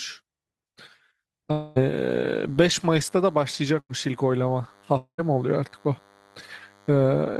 e, 5 Mayıs'ta da başlayacakmış ilk oylama. Haftaya mı oluyor artık o? E, ya da ondan